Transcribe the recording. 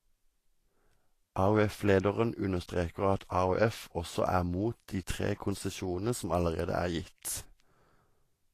AUF-lederen understreker at AUF også er mot de tre konsesjonene som allerede er gitt.